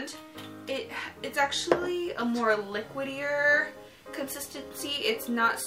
it it's actually a more liquidier consistency. It's not